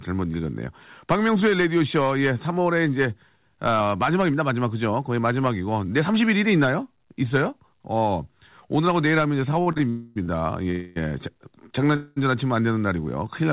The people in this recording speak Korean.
잘못 읽었네요. 박명수의 라디오 쇼. 예, 3월에 이제 아, 마지막입니다. 마지막 그죠? 거의 마지막이고. 내 31일이 있나요? 있어요? 어. 오늘하고 내일 하면 이제 4월입니다. 예. 자, 장난전화 치면 안 되는 날이고요. 큰일